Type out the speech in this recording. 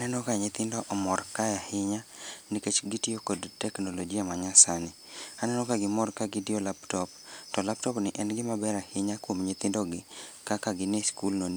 Aneno ka nyithindo omor kae ahinya nikech gitiyo kod teknolojia manyasani. Aneno ka gimor ka gidiyo laptop to laptopni en gima ber ahinya kuom nyithindogi kaka gin e skulno